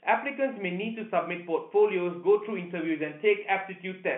applicants may need to submit portfolios go through interview and take aptitude